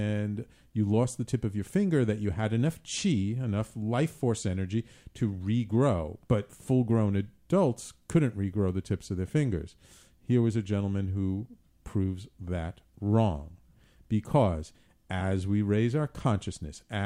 and you lost the tip of your finger, that you had enough chi, enough life force energy to regrow. But full grown adults couldn't regrow the tips of their fingers. Here was a gentleman who proves that wrong. Because as we raise our consciousness,